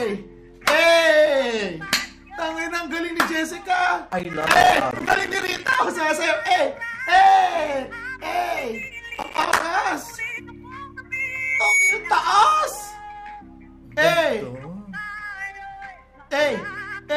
Hey! Tangin ang galing ni Jessica! I love hey! it, Abby. Ang galing ni Rita! Ako sasayaw! Hey! Hey! Hey! Ang oras! Tangin ang taas! Hey! Hey!